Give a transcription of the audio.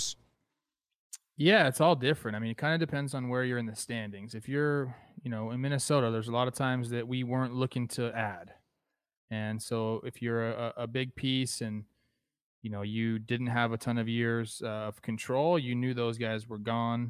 yeah it's all different i mean it kind of depends on where you're in the standings if you're you know, in Minnesota, there's a lot of times that we weren't looking to add. And so if you're a, a big piece and, you know, you didn't have a ton of years uh, of control, you knew those guys were gone.